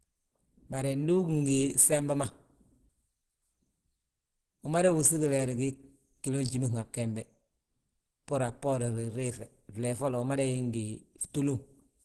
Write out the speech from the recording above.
Bari ndu ugí ngi sembu ma, umada wúsi gileer gii ggilo njiminhab gembe. Bbúru a bboorin ririife, flee folla umada gí ngi ftúlun,